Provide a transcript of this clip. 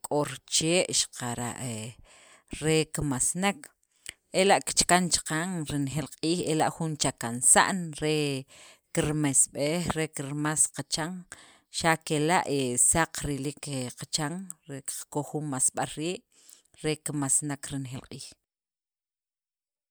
jun richee' xaqara' he re kimasnek, ela' kichakan chaqan renejeel q'iij, ela' jun chakansa'n re kirmesb'ej, re kirmas qachan, xa' kela' saq riliik qachan, re qakoj jun masb'al rii' re kimasnek renejeel q'iij.